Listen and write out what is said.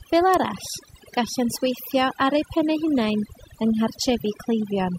Fel arall, gallent weithio ar eu pen eu hunain yng nghartrefi cleifion